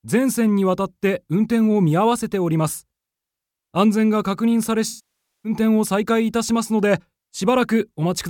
全線にわたって運転を見合わせております。安全が確認され転を再開いたしますので、しばらくお待ちく